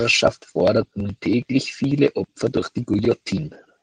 fordert nun täglich viele Opfer durch die Guillotine.